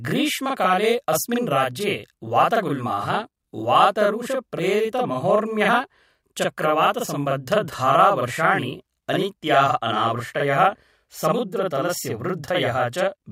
ग्रीष्मकाले अस्मिन् राज्ये, वातगुल्माः, वातरूषप्रेरितमहोर्म्यः, चक्रवातसम्बद्धधारावर्षाणि, अनित्याः अनावृष्टयः, समुद्रतलस्य वृद्धयः च